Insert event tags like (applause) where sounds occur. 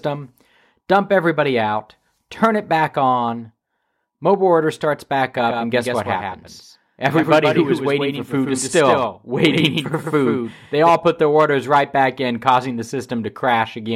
system, dump everybody out, turn it back on. Mobile order starts back up, and guess what happens? Everybody who was waiting for food is still (laughs) waiting for food. They all put their orders right back in, causing the system to crash again